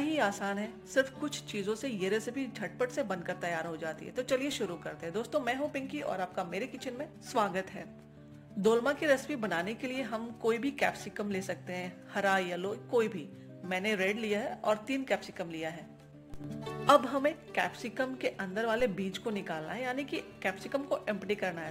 ही आसान है सिर्फ कुछ चीज़ों से ये रेसिपी झटपट से बनकर तैयार हो जाती है तो चलिए शुरू करते हैं दोस्तों मैं हूँ पिंकी और आपका मेरे किचन में स्वागत है दोलमा की रेसिपी बनाने के लिए हम कोई भी कैप्सिकम ले सकते हैं हरा येलो कोई भी मैंने रेड लिया है और तीन कैप्सिकम लिया है अब हमें कैप्सिकम के अंदर वाले बीज को निकालना है यानी कि कैप्सिकम को एम्प्टी करना है